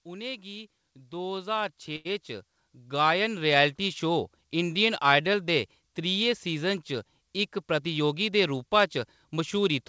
उʼनें गी दो ज्हार छे च गायन रियैलिटी शो इंडियन आइडल दे त्रिये सीज़न च इक प्रतियोगी दे रूपा च मश्हूरी